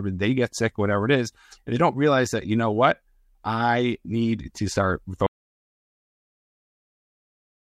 forbid they get sick, whatever it is, they don't realize that, you know what? I need to start